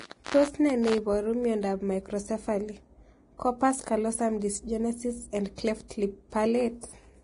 Tos ne neiparu miondop Microcephaly, corpus callosum dysgenesis and cleft lip palate?